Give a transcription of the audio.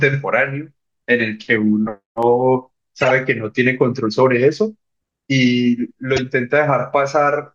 contemporáneo en el que uno sabe que no tiene control sobre eso y lo intenta dejar pasar